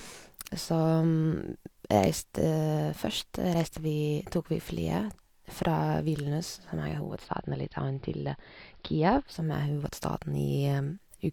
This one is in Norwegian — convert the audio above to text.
Så reiste først reiste vi tok vi flyet fra Vilnius, som er hovedstaden i Litauen, til Kiev, som er hovedstaden i